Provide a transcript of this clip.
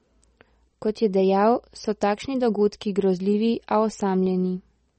Kot je dejal, so takšni dogodki grozljivi, a osamljeni.